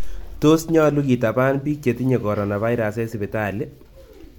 Tos nyolu kitapan piik chetinye coronavirus en sipitali?